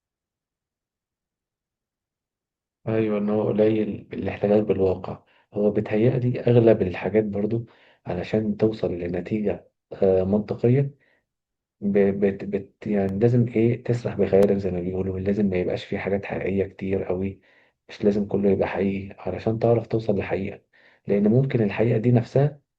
ايوه ان هو قليل الاحتكاك بالواقع هو بيتهيألي اغلب الحاجات برضو علشان توصل لنتيجة آه، منطقية ب- بت بت يعني لازم ايه تسرح بخيالك زي ما بيقولوا لازم ما يبقاش فيه حاجات حقيقية كتير قوي مش لازم كله يبقى حقيقي علشان تعرف توصل لحقيقة لأن ممكن الحقيقة دي نفسها